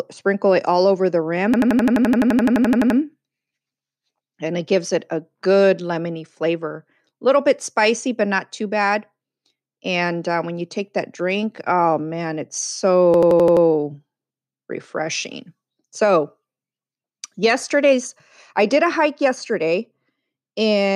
sprinkle it all over the rim, and it gives it a good lemony flavor. A little bit spicy, but not too bad. And uh, when you take that drink, oh man, it's so refreshing. So, yesterday's, I did a hike yesterday in